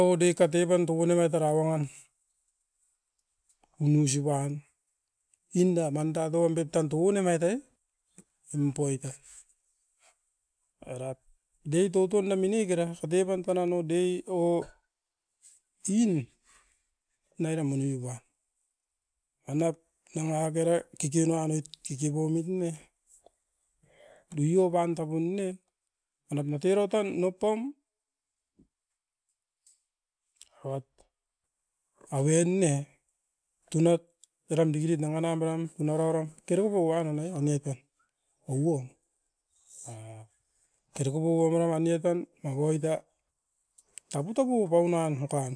u dei katepan tuan emat era uakan unusi pan. Inda man taton pep tan tugon emait ai impoita, erat dei toton na minikera katevan tan nano dei o iin naira moni uan. Anaup nanga kere kikinuan oit kikipoimit ne, duiopan tapun ne manap ne toiro tan noupom avat au'e ne tunat eram dikirit nanga na tuan tuna rauro teruko uana nai, aniapat auo a. Keruku pouo maua ma ne tan makoita taputapu apaunan okan